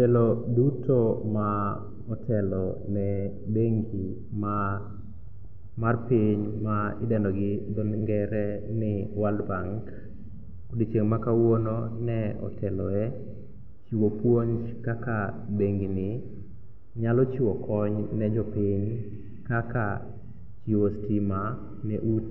Jotelo duto ma otelone bengi mar piny ma idendo gi dho ngere ni world bank odiechieng' makawuono ne oteloe chiwo puonj kaka bengini nyalo chiwo kony ne jopiny kaka chiwo stima ne ute